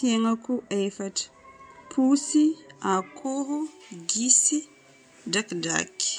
fiainako efatra: posy, akoho, gisy, drakidraky.